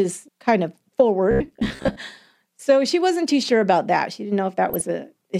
is kind of forward. so she wasn't too sure about that. She didn't know if that was a, if